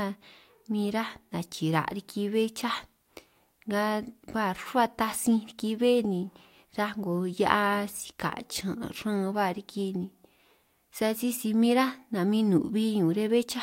min ráj nachira' riki bbé cháj, nga ba rruhua tasinj riki bbé ni raj 'ngo hia'a sika' chan' raan ba riki ni, sa sisi min ráj namin nu'bi ñun riñan bbé cháj